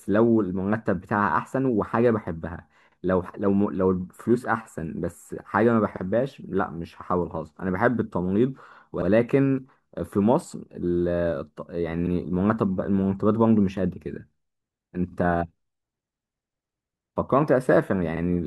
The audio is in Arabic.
لو المرتب بتاعها احسن وحاجه بحبها لو لو م- لو الفلوس احسن بس حاجه ما بحبهاش لا مش هحاول خالص انا بحب التمريض ولكن في مصر ال- الط- يعني المرتب المرتبات برضه مش قد كده انت فكرت اسافر يعني